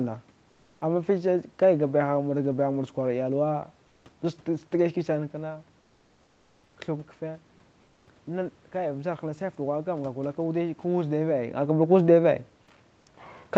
amma fiche kai gabaihaghmur gabaiyaghmur chakwar iyawa astada tgai ski sana kna kthuka kfee kai nan vjarhana sai fta ghwa. a kam ngaka blak kaudai ngaka blak wujdava ai